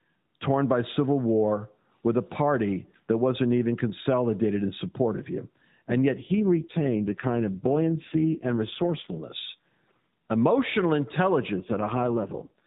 torn by civil war with a party that wasn't even consolidated in support of you. And yet he retained a kind of buoyancy and resourcefulness emotional intelligence at a high level.